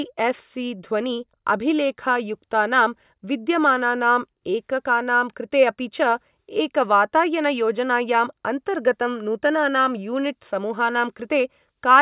F C ध्वनि अभिलेखयुक्तानां विद्यमानानाम् एककानां कृते, अपि च एक वातायन योजनायाम् अन्तर्गतं नूतनानां यूनिट् समूहानां कृते